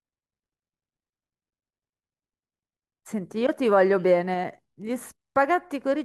Senti, io ti voglio bene. Gli spaghetti con